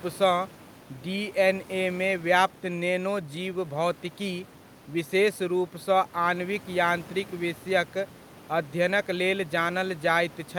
रुपसँ डिएनएमे व्याप्त नेनो जीवभौतिकी, विशेष रुपसँ आणविक यान्त्रिक विषयक अध्ययनक लेल जानल जाइत